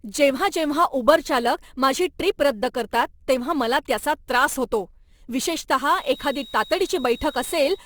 जेव्हा जेव्हा उबर चालक माझी ट्रीप रद्द करतात तेव्हा मला त्याचा त्रास होतो, विशेषतः एखादी तातडीची बैठक असेल